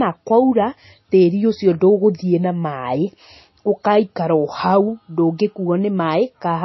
kwaura tĩĩri ũcio ndũgũthiĩ na maaĩ, ũgaikara o hau. Ndũngĩkuo nĩ maaĩ kana